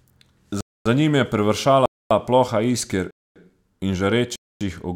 Za njim je privršala ploha isker in žarečih